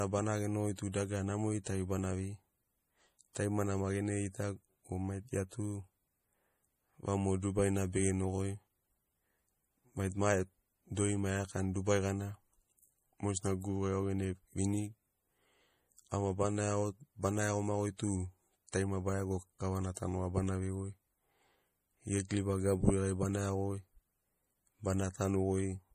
bana genogi tu dagara namori tari bana vei tarimana maki gene gitagu o mai gia tu vau mogo dubai na begeno goi matu ma dori ma erakani dubai gana mogesina gurugari au gene vinigu au maki bana iagoma goitu tarima baregogu kavana ta noga bana vei goi. Gegu liba gaburi gana bana iago goi, bana tanu goi